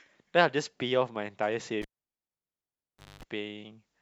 then I'll just pay off my entire savings paying